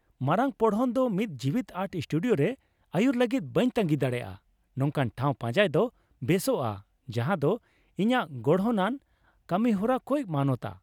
ᱢᱟᱨᱟᱝ ᱯᱚᱲᱦᱚᱱ ᱫᱚ ᱢᱤᱫ ᱡᱤᱣᱤᱫ ᱟᱨᱴ ᱥᱴᱩᱰᱤᱭᱳ ᱨᱮ ᱟᱹᱨᱩᱭ ᱞᱟᱹᱜᱤᱫ ᱵᱟᱹᱧ ᱛᱟᱸᱜᱤ ᱫᱟᱲᱮᱭᱟᱜᱼᱟ ᱾ ᱱᱚᱝᱠᱟᱱ ᱴᱷᱟᱣ ᱯᱟᱸᱡᱟᱭ ᱫᱚ ᱵᱮᱥᱚᱜᱼᱟ ᱡᱟᱦᱟᱸᱫᱚ ᱤᱧᱟᱹᱜ ᱜᱚᱲᱦᱚᱱᱟᱱ ᱠᱟᱹᱢᱤᱦᱚᱨᱟ ᱠᱚᱭ ᱢᱟᱱᱟᱛᱟᱣᱟ ᱾